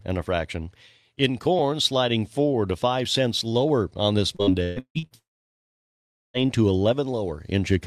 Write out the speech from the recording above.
and a fraction. In corn, sliding 4 to 5 cents lower on this Monday. Wheat 9 to 11 lower in